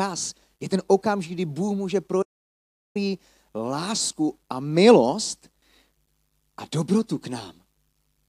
čas, je ten okamžik, kdy Bůh může projevit svoji lásku a milost a dobrotu k nám.